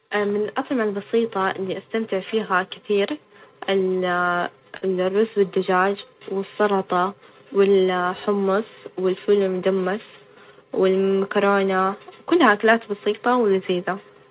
من الأطعمة البسيطة اللي استمتع فيها كثير الرز ،والدجاج، والسلطة ، والحمص، والفول المدمس، والمكرونة، كلها أكلات بسيطة ولذيذة.